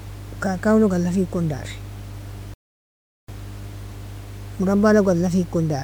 kakawlog adlafi kondar, murabbalog adlafi kondar